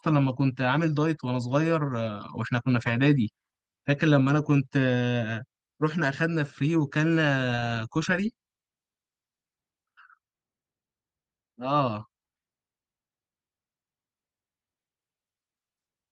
لما كنت عامل دايت وانا صغير آه، واحنا كنا في اعدادي فاكر لما انا كنت آه، رحنا اخدنا فري وكلنا كشري اه